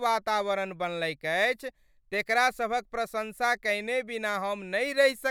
वातावरण बनलैक अछि तेकरा सभक प्रशंसा कएने बिना हम नहि रहि